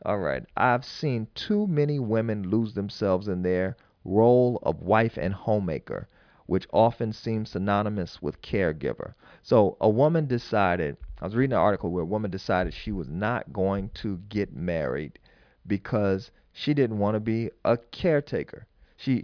all right. I've seen too many women lose themselves in their role of wife and homemaker which often seems synonymous with caregiver. So a woman decided, I was reading an article where a woman decided she was not going to get married because she didn't want to be a caretaker. She